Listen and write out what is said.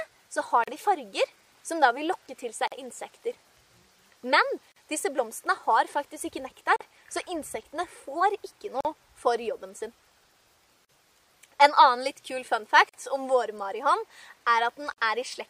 så har de farger som da vil lokke til seg insekter. Men disse blomstene har faktisk ikke nektar, så insektene får ikke noe for jobben sin. En annen litt kul fun fact om vårmarihan er at den er i slekta